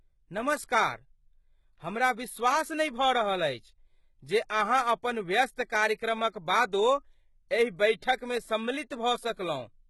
नमस्कार! हमरा विश्वास नहि भऽ रहल अछि जे अहाँ अपन व्यस्त कार्यक्रमक बादो एहि बैठकमे सम्मिलित भऽ सकलहुँ।